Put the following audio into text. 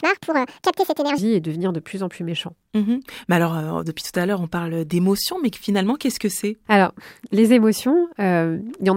cauchemars pour euh, capter cette énergie et devenir de plus en plus méchant. Mhm. Mais alors, depuis tout à l'heure, on parle d'émotions, mais finalement, qu'est-ce que c'est Alors, les émotions, il y en